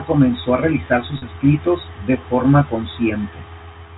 comenzó a realizar sus escritos de forma consciente.